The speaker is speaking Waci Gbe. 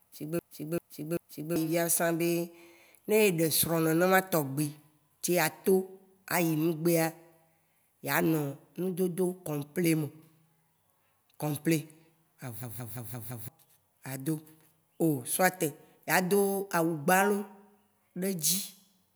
vayi sã bé, né éɖé srɔ̃ nènèma tɔgbé, tsé ato ayi nugbéa, Yanɔ̃ nudodo kɔ̃plé mè. Kɔ̃plé, avɔ̃ ado. O, soit yado awu gbalo ɖe dzi.